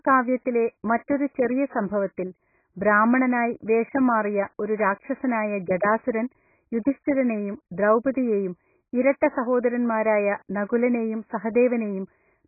മഹാകാവ്യത്തിലെ മറ്റൊരു ചെറിയ സംഭവത്തിൽ, ബ്രാഹ്മണനായി വേഷംമാറിയ ഒരു രാക്ഷസനായ ജടാസുരന്‍ യുധിഷ്ഠിരനെയും ദ്രൗപദിയെയും ഇരട്ട സഹോദരന്മാരായ നകുലനെയും സഹദേവനെയും